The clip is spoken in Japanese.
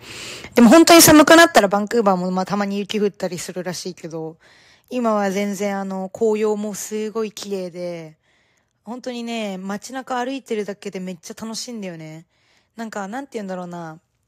でも本当に寒くなったらバンクーバーもまあたまに雪降ったりするらしいけど、今は全然あの紅葉もすごい綺麗で、本当にね、街中歩いてるだけでめっちゃ楽しいんだよね。なんかなんて言うんだろうな。